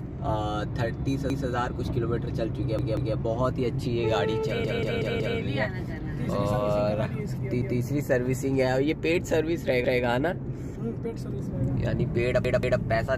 लगभग थर्टीस हजार कुछ किलोमीटर चल चुकी है बहुत ही अच्छी ये हम्म, गाड़ी चल रही है और तीसरी सर्विसिंग है और ये पेड सर्विस रहेगा ना यानी पेड अब पैसा